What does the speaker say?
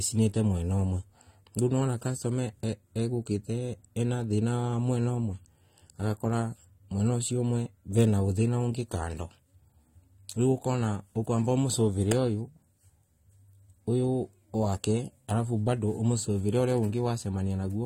inalesinite mwera umwe. Riu nwona customer egukite ena thing wa mwena umwe. agakora mwena ucio umue vena thina ungi kando. Riu ukona ukamba umu- solve re uyu uyu wake alafu umu- solve re uria wingi wacemania naguo